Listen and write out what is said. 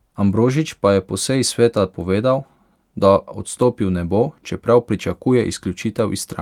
Ambrožič pa je po seji sveta povedal, da odstopil ne bo, čeprav pričakuje izključitev iz